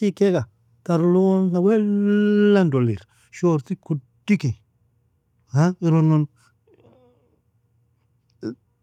tikaiga tar لون ga wellan dolir shorti kudike ironno